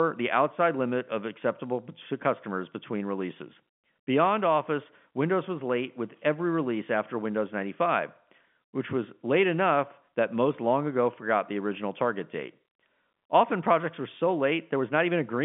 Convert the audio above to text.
the outside limit of acceptable to customers between releases. Beyond Office, Windows was late with every release after Windows 95 which was late enough that most long ago forgot the original target date. Often projects were so late there was not even agreement